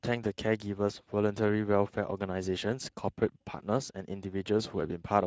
thanked the caregivers voluntary welfare organisations corporate partners and individuals who have been part